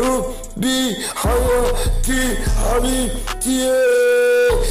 hub be higher ki ami tie